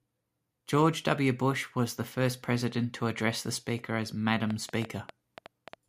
George W. Bush was the first president to address the speaker as "Madam Speaker".